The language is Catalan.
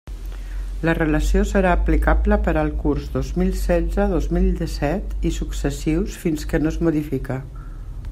La relació serà aplicable per al curs dos mil setze dos mil dèsset i successius fins que no es modifique.